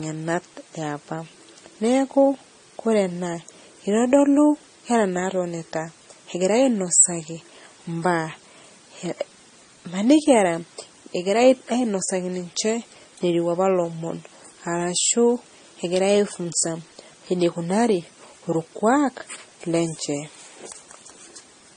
inketeng'enat ee apa neeku ore ena itodolu inkera natonita egirai ainosaki ibaa. Imanaki egira ainosaki ninche enetiu apa ilomon arashu egurai ai funzs eneikunari orkuak lenche.